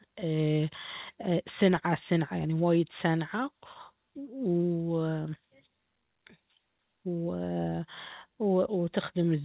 ايه سنعة سنعة وايد سنعة واممم ايه وتخدم